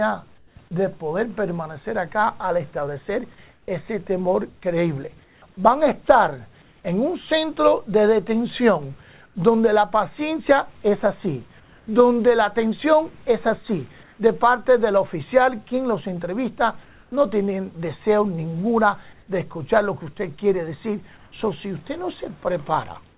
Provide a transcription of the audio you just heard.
de poder permanecer acá al establecer ese temor creíble. Van a estar en un centro de detención donde la paciencia es así donde la atención es así, de parte del oficial quien los entrevista, no tienen deseo ninguna de escuchar lo que usted quiere decir. So, si usted no se prepara